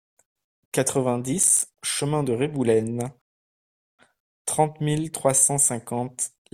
quatre-vingt-dix chemin de Reboulène, trente mille trois cent cinquante